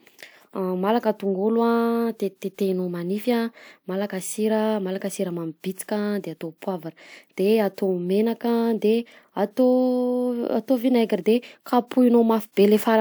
malaka tongolo a tetitehinao manify a malaka sira malaka siramamy bitsika de atao poivre de atao menaka de atao atao vinaigre de kapohina mafy be le farany